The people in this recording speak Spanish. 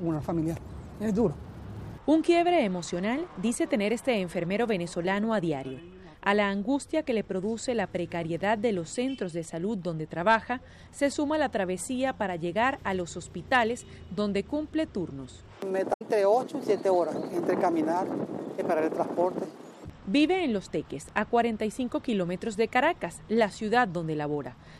con una familia. Es duro. Un quiebre emocional dice tener este enfermero venezolano a diario a la angustia que le produce la precariedad de los centros de salud donde trabaja, se suma la travesía para llegar a los hospitales donde cumple turnos. Me entre 8 y 7 horas, entre caminar, y para el transporte. Vive en Los Teques, a 45 kilómetros de Caracas, la ciudad donde labora.